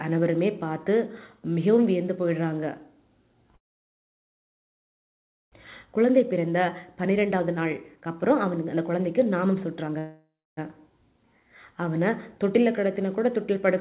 அனைவருமே பார்த்து மிகவும் வியந்து போயிடுறாங்க குழந்தை பிறந்த பன்னிரெண்டாவது நாள் அப்புறம் அவனுக்கு அந்த குழந்தைக்கு நாமம் சுட்டுறாங்க அவனை தொட்டிலில் கிடத்தினா கூட தொட்டில் படுக்க